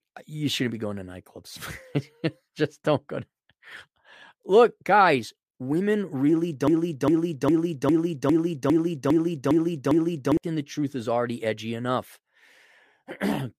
you shouldn't be going to nightclubs. Just don't go. To... Look, guys, women really don't and the truth is already edgy enough.